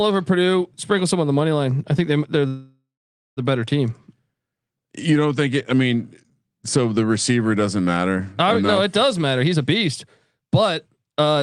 over Purdue. Sprinkle some on the money line. I think they, they're the better team. You don't think? It, I mean, so the receiver doesn't matter. I, no, it does matter. He's a beast, but uh,